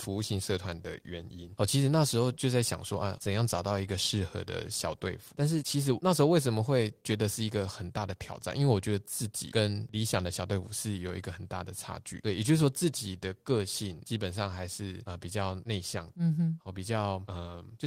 服务性社团的原因哦。其实那时候就在想说，啊，怎样找到一个适合的小队但是其实那时候为什么会觉得是一个很大的挑战？因为我觉得自己跟理想的小队伍是有一个很大的差距。对，也就是说自己的个性基本上还。是呃比较内向，嗯哼，哦比较呃就